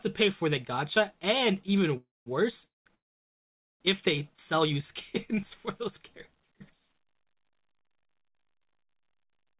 to pay for the gacha, and even worse, if they sell you skins for those characters.